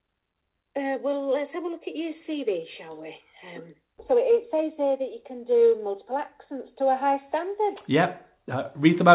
Uh, well, let's have a look at your CV, shall we? Um, so it, says here that you can do multiple accents to a high standard. Yep. Uh, read them